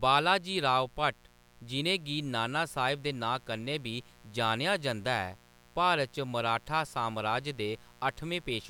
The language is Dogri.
बालाजीराव भट, जिʼनें गी नाना साह्‌‌ब दे नांऽ कन्नै बी जानेआ जंदा ऐ, भारत च मराठा सामराज दे अट्ठमें